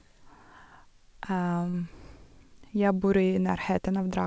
Jeg bor i nærheten av